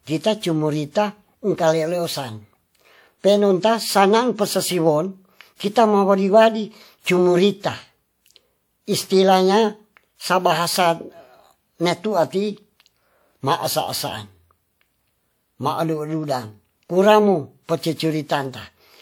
gita cumurita eng kaleo leosan penon ta sanang pe se siwon kita ma wadi wadi cumurita istilanya sa bahasa natu ati ma asa asaan ma adu adudang puramu peciciritaan ta